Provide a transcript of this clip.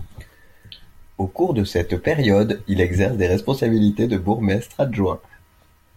Au cours de cette période, il exerce des responsabilités de bourgmestre adjoint.